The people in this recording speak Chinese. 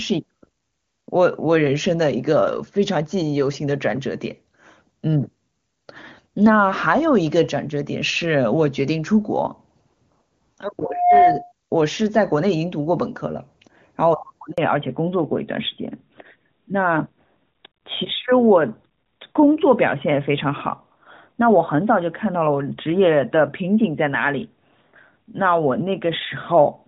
是一我我人生的一个非常记忆犹新的转折点。嗯，那还有一个转折点是我决定出国。呃我是我是在国内已经读过本科了，然后我在国内而且工作过一段时间。那其实我工作表现也非常好。那我很早就看到了我职业的瓶颈在哪里。那我那个时候